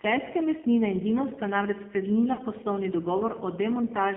Celjske mesnine in Dinos sta namreč sklenila poslovni dogovor o demontaži